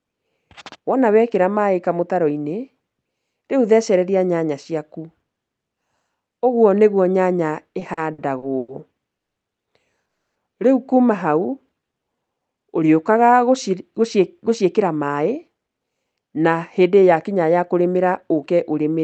Wona wekĩra maaĩ kamũtaro-inĩ, rĩu thecereria nyanya ciaku. Ũgwo nĩgwo nyanya ĩhandagwo. Rĩu kuuma hau ũrĩũkaga gũciĩkĩra maaĩ, na hĩndĩ yakinya ya kũrĩmĩra ũke ũrĩmĩre.